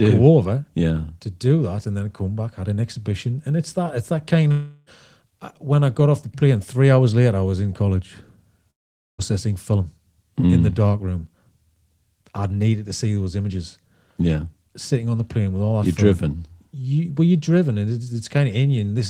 do. go over yeah. to do that and then come back, had an exhibition. And it's that, it's that kind uh, when I got off the plane, three hours later, I was in college processing film mm. in the mm. dark room. I needed to see those images. Yeah. Sitting on the plane with all that You're film. driven. You, well, you're driven, and it's, it's kind of in you. And this